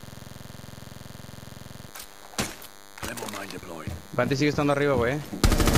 Panty sigue estando arriba, güey. Eh.